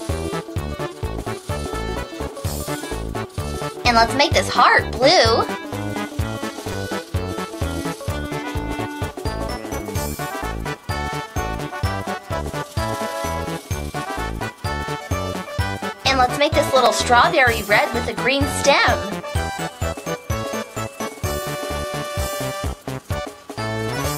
And let's make this heart blue. And let's make this little strawberry red with a green stem.